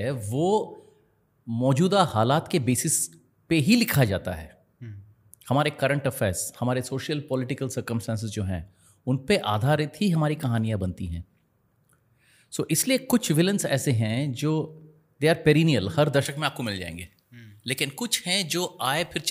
है वो मौजूदा हालात के बेसिस पे ही लिखा जाता है hmm. हमारे करंट अफेयर्स हमारे सोशल पॉलिटिकल सर्कमस्टांसिस जो हैं उन पे आधारित ही हमारी कहानियाँ बनती हैं सो so, इसलिए कुछ विलन्स ऐसे हैं जो दे आर पेरिनियल हर दशक में आपको मिल जाएंगे hmm. लेकिन कुछ हैं जो आए फिर